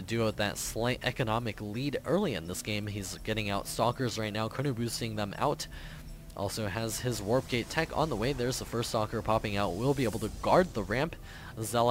do with that slight economic lead early in this game. He's getting out Stalkers right now, chrono boosting them out. Also has his Warp Gate tech on the way. There's the first Stalker popping out. Will be able to guard the ramp. Zealot